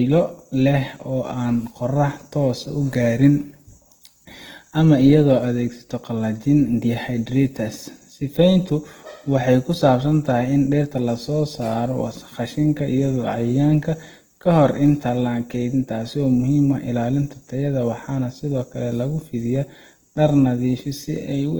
leh oo aan qorrax toos ah gaarin ama iyadoo la adeegsado qalajiyaha dehydrator sifeyntu waxay ku saabsan tahay in dhirta laga saaro wasakhda, qashinka, iyo cayayaanka ka hor inta aan la kaydin taasoo muhiim u ah ilaalinta tayada waxaana sidoo kale lagu fidiyaa dhar nadiif ah si ay u